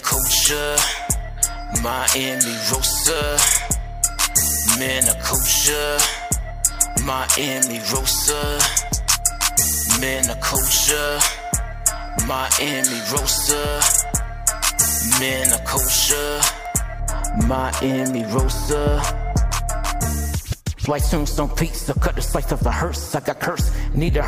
culture. Miami Rosa, Manacocha, Miami Rosa, Manacocha, Miami Rosa, Manacocha, Miami Rosa. White tombstone pizza, cut the slice of the hearse. I got cursed, need a